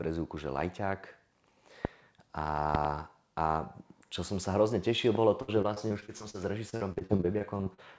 prezivku, že Lajťák a, a čo som sa hrozne tešil, bolo to, že vlastne už keď som sa s režisérom Peťom Bebiakom, e,